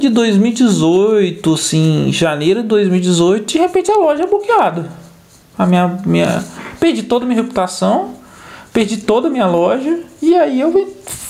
de 2018, assim, janeiro de 2018, de repente a loja é bloqueada. A minha, minha... Perdi toda a minha reputação, perdi toda a minha loja, e aí eu